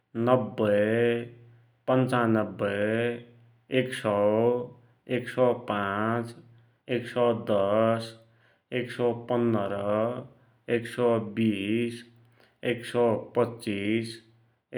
नब्बे, पन्चानब्बे, एक सौ, एक सौ पाचँ, एक सौ दश, एक सौ पन्नर, एक सौ वीस, एक सौ पच्चिस,